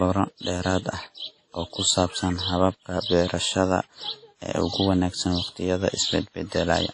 dheeraad ah oo ku saabsan hababka beerashada ee ugu wanaagsan waqtiyadan isbedbeddelaya.